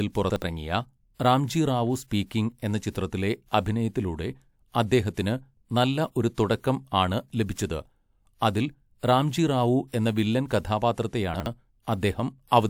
പുറത്തിറങ്ങിയ 'റാംജി റാവു സ്പീക്കിംഗ്' എന്ന ചിത്രത്തിലെ അഭിനയത്തിലൂടെ അദ്ദേഹത്തിന് നല്ല ഒരു തുടക്കം ആണ് ലഭിച്ചത്, അതിൽ റാംജി റാവു എന്ന വില്ലൻ കഥാപാത്രത്തെയാണ് അദ്ദേഹം